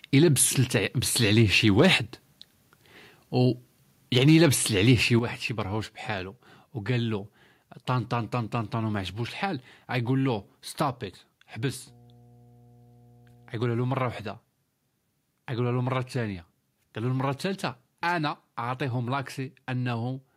الا بسلت بسل عليه شي واحد و يعني الا بسل عليه شي واحد شي برهوش بحالو وقال له طان طان طان طان طان وما عجبوش الحال غيقول له ستوب ات حبس غيقولها له مره واحده غيقولها له المره الثانيه قال له المره الثالثه انا اعطيهم لاكسي انه